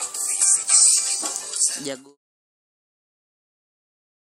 jagoro maduong’ marwa orodhi.